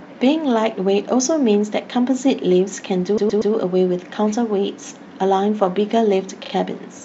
being lightweight also means that composite lifts can do away with counterweights allowing for bigger lift cabins